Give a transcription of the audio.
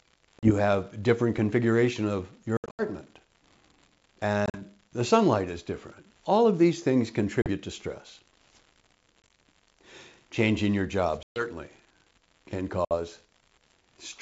you have different configuration of your apartment and the sunlight is different. All of these things contribute to stress. Changing your job certainly can cause